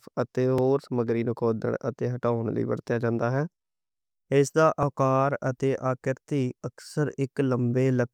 اتے ہور سماگری نوں کھودن اتے ہٹاؤن لئی بنیا ہوندا ہے۔ ہے اس دا آکار اتے آکرتی اکثر اک لمبے